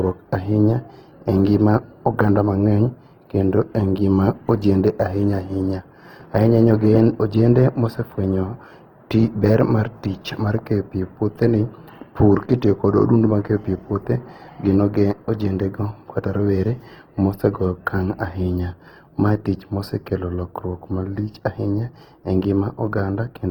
ainya e ngima oganda mang'eny kendo e ngima ojende ainy ainya. Ainya ainya ojende mosefuenyo ber mar tich mar keyo pii e puotheni pur kitiyo kod odundu ma keyo pii e puothe gin ojendego kata rowere mosego akang' ainya. Mae tich mosekelo lokruok malich ainya e ngima oganda kendo